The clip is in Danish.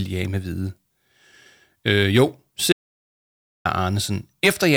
vil Jame vide. Øh, jo, ser Arnesen. Efter